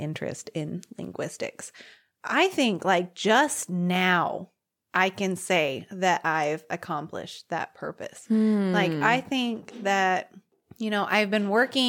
interest in linguistics. I think like just now I can say that I've accomplished that purpose. Hmm. Like I think that you know, I've been working